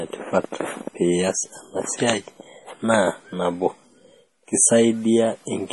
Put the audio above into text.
enetipat piiyas ena siai naa nabo kisaidiya